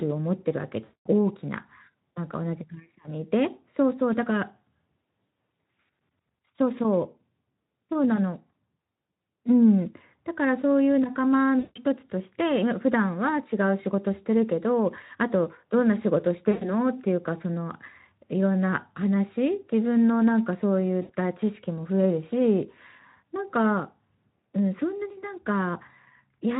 ルを持ってるわけじ大きな。なんか同じ会社にいて。そうそう、だから、そうそう、そうなの。うん、だからそういう仲間一つとして今普段は違う仕事してるけどあとどんな仕事してのっていうかそのいろんな話自分のなんかそういった知識も増えるしなんか、うん、そんなになんかいや